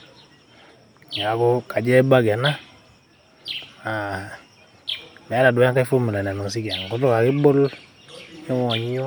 niaku kajo ke burger ena naa meetae ake enkae formula nainosieki , enkutuk ake ibol nionyu